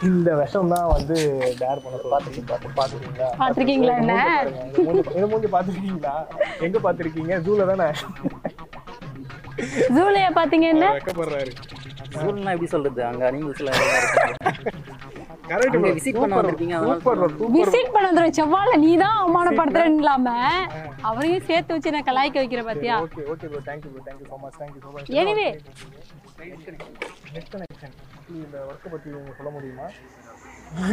இந்த விஷம் தான் வந்து டேர் பண்ண பார்த்து பார்த்து பார்த்துருக்கீங்களா பார்த்துருக்கீங்களா என்ன மூஞ்சி மூஞ்சி பார்த்துருக்கீங்களா எங்க பார்த்துருக்கீங்க ஜூல தானே ஜூலையா பாத்தீங்க என்ன வெக்கப்படுறாரு ஜூல்னா எப்படி சொல்றது அங்க அனிமல்ஸ்ல விசிட் நீ தான் அவரையும் சேர்த்து நான் கலாய்க்க வைக்கிற